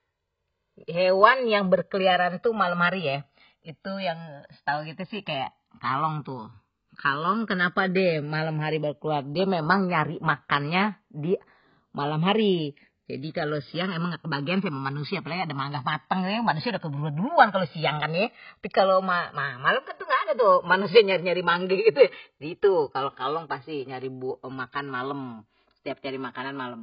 Hewan yang berkeliaran itu malam hari ya itu yang setahu kite gitu sih kayak kalong tuh kalong kenapa die malam hari baru keluar dia memang nyari makannya di malam hari jadi kalau siang emang kebagian sama manusia apalagi ada mangga matang, manusia udah keburu duluan deh malam kan nggak ada tuh manusia nyari mangga gitu kalau kalong pasti nyari bu makan malam setiap cari makanan malam,